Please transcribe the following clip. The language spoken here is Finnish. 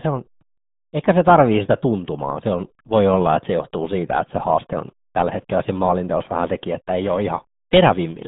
se, on, ehkä se tarvii sitä tuntumaa. Se on, voi olla, että se johtuu siitä, että se haaste on tällä hetkellä siinä maalinteossa vähän sekin, että ei ole ihan terävimmillä.